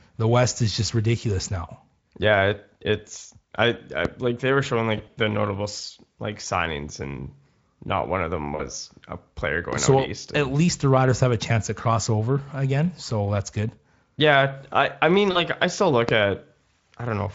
the West is just ridiculous now. Yeah, it, it's I, I like they were showing like the notable like signings and not one of them was a player going so out east. at least the Riders have a chance to cross over again, so that's good. Yeah, I, I mean, like, I still look at, I don't know if